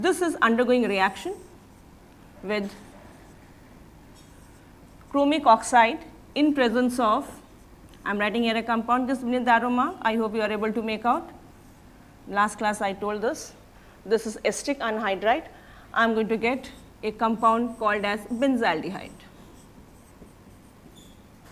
this is undergoing reaction with chromic oxide in presence of, I am writing here a compound, this beneath the aroma, I hope you are able to make out. Last class I told this, this is acetic anhydride, I am going to get a compound called as benzaldehyde.